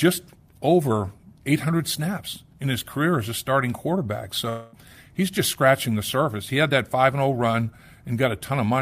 just over 800 snaps in his career as a starting quarterback. So he's just scratching the surface. He had that 5 0 run and got a ton of